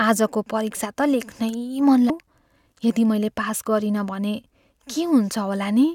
आजको परीक्षा त लेख्नै मन यदि मैले पास गरिनँ भने के हुन्छ होला नि?